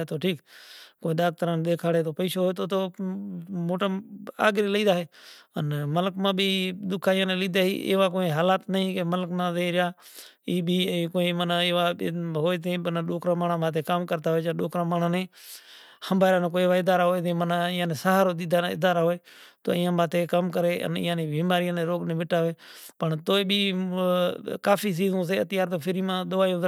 ایوا ڈوکراں مانڑاں ناں ہنبھارنڑ را ادارا